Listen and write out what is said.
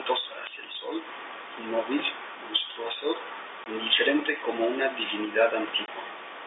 vueltos hacia el sol, inmóvil , monstruoso , indiferente como una divinidad antigua.